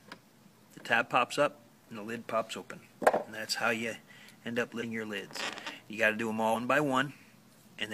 The tab pops up and the lid pops open. And that's how you end up lifting your lids. You got to do them all one by one, and